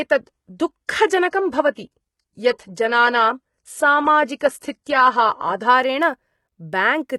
एतत् दुःखजनकं भवति यत् जनानां सामाजिकस्थित्याः आधारेण ब्याङ्क्